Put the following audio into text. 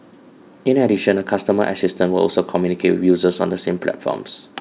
in addition a customer assistant will also communicate with users on the same platforms